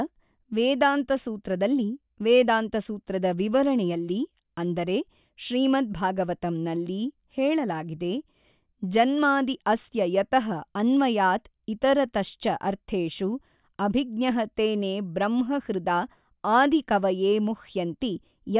ವೇದಾಂತ ಸೂತ್ರದಲ್ಲಿ ವೇದಾಂತ ಸೂತ್ರದ ವಿವರಣೆಯಲ್ಲಿ ಅಂದರೆ ಶ್ರೀಮದ್ ಭಾಗವತಂನಲ್ಲಿ ಹೇಳಲಾಗಿದೆ ಜನ್ಮಾದಿ ಅಸ್ಯ ಯತಃ ಅನ್ವಯಾತ್ ಇತರತಶ್ ಚ ಅರ್ಥೇಶು ಅಭಿಜ್ಞಃ ತೇನೆ ಬ್ರಹ್ಮ ಹೃದಾ ಆದಿ ಕವಯೇ ಮುಹ್ಯಂತಿ